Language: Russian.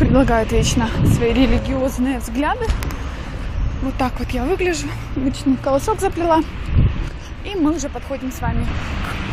Предлагают вечно свои религиозные взгляды. Вот так вот я выгляжу. Обычный колосок заплела. И мы уже подходим с вами